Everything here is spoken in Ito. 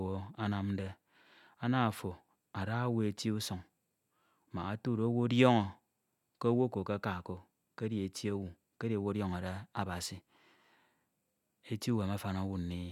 anamde, ana afo ada owu eti usuñ mak otudo owu ọdiọñọ k’owu oko akaka ko kedi eti owu, k’edi owu emi ọdiọñọde Abasi. Eti uwem atan owu